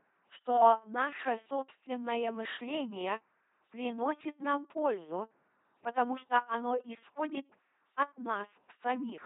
что наше собственное мышление приносит нам пользу – потому что оно исходит от нас самих.